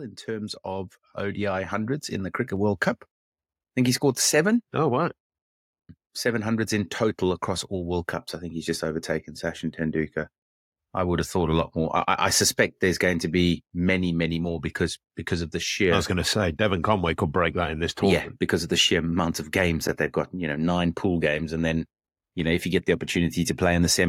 in terms of ODI hundreds in the Cricket World Cup. I think he scored seven. Oh, what Seven hundreds in total across all World Cups. I think he's just overtaken Sachin Tendulkar. I would have thought a lot more. I, I, suspect there's going to be many, many more because because of the sheer. I was going to say Devon Conway could break that in this tournament. Yeah, because of the sheer amount of games that they've got. You know, nine pool games, and then you know if you get the opportunity to play in the semi